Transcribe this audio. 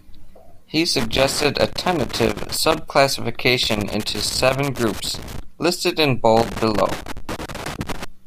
He suggested a tentative sub-classification into seven groups, listed in bold below.